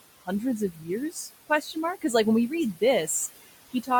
hundreds of years question mark because like when we read this he talks